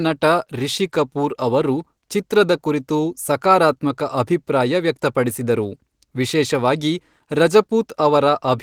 ನಟ ರಿಷಿ ಕಪೂರ್ ಅವರು ಚಿತ್ರದ ಕುರಿತು ಸಕಾರಾತ್ಮಕ ಅಭಿಪ್ರಾಯ ವ್ಯಕ್ತಪಡಿಸಿದರು, ವಿಶೇಷವಾಗಿ ರಜಪೂತ್ ಅವರ